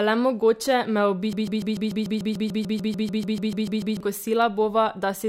le mogoče, me obišči in kosila bova, dasi